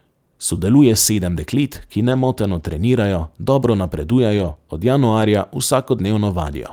Sodeluje sedem deklet, ki nemoteno trenirajo, dobro napredujejo, od januarja vsakodnevno vadijo.